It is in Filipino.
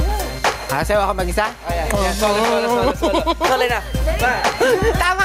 Ha, ah, sayo ako mag-isa? Ayan, ayan. Solo, solo, solo, solo. Solo na. Tama